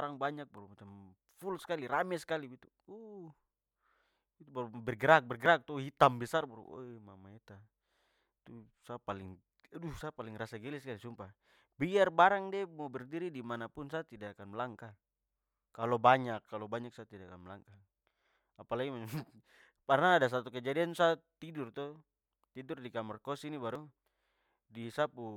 banyak baru macam full skali rame skali begitu itu baru bergerak-bergerak to hitam besar baru mamaeta! Itu sa paling aduh sa paling- rasa geli skali sumpah! Biar barang de mo berdiri dimana pun sa tidak akan melangkah! Kalo banyak kalo banyak- sa tidak akan melangkah! Apalagi macam pernah ada satu kejadian. Sa tidur to, tidur di kamar kost sini baru di sa pu